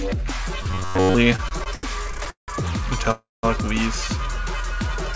Broly, Metallic Whis,